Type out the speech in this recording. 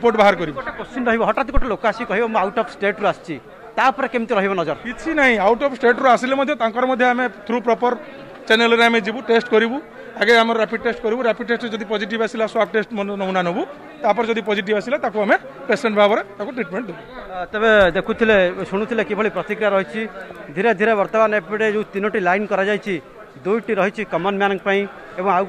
report ବାହାର କରିବୁ ଗୋଟେ କୋଶ୍ଚିନ୍ ରହିବ ହଠାତ୍ ଗୋଟେ ଲୋକ ଆସିକି କହିବ ମୁଁ ଆଉଟ୍ ଅଫ୍ ଷ୍ଟେଟ୍ରୁ ଆସିଛି ତାପରେ କେମିତି ରହିବ ନଜର କିଛି ନାହିଁ ଆଉଟ୍ ଅଫ୍ ଷ୍ଟେଟ୍ରୁ ଆସିଲେ ମଧ୍ୟ ତାଙ୍କର ମଧ୍ୟ ଆମେ ଥ୍ରୁ ପ୍ରପର୍ ଚ୍ୟାନେଲ୍ରେ ଆମେ ଯିବୁ ଟେଷ୍ଟ କରିବୁ আগে আমার র্যাপিড টেস্ট করবু র্যাপিড টেস্ট যদি পজিটিভ আসলে সোয়াব টেস্ট নমুনা নেবু তারপর যদি পজিটিভ আসলে তাকে আমি পেসেন্ট ভাবে তাকে ট্রিটমেন্ট দেবু তবে দেখুলে শুণুলে কিভাবে প্রতিক্রিয়া রয়েছে ধীরে ধীরে বর্তমানে এপটে যে তিনোটি লাইন করা যাই দুইটি রয়েছে কমন ম্যান এবং আউ